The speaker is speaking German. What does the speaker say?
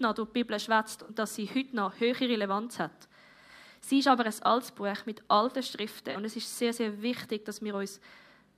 noch durch die Bibel schwätzt und dass sie heute noch höhere Relevanz hat. Sie ist aber ein altes Buch mit alten Schriften und es ist sehr, sehr wichtig, dass wir uns